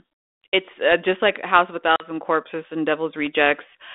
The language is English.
it's uh, just like House of a Thousand Corpses and Devil's Rejects.